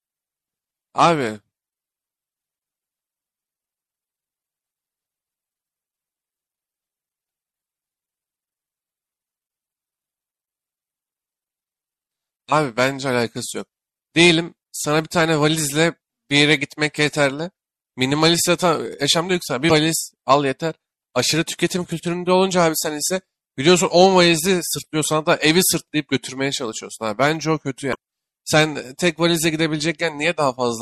Abi Abi bence alakası yok. Diyelim sana bir tane valizle bir yere gitmek yeterli. Minimalist yata- yaşamda yüksel. Bir valiz al yeter. Aşırı tüketim kültüründe olunca abi sen ise biliyorsun 10 valizi sırtlıyorsun hatta evi sırtlayıp götürmeye çalışıyorsun. Abi. Bence o kötü Sen tek valizle gidebilecekken niye daha fazla